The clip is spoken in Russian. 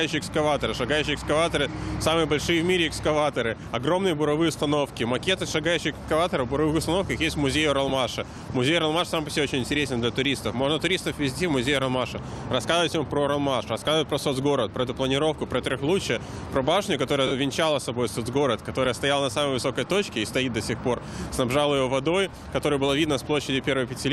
экскаваторы. Шагающие экскаваторы – самые большие в мире экскаваторы. Огромные буровые установки. Макеты шагающих экскаваторов в буровых установках есть в музее Уралмаша. Музей Уралмаша сам по себе очень интересен для туристов. Можно туристов везти в музей Уралмаша. Рассказывать им про Уралмаш, рассказывать про соцгород, про эту планировку, про трехлучие, про башню, которая венчала собой соцгород, которая стояла на самой высокой точке и стоит до сих пор. Снабжала ее водой, которая была видна с площади первой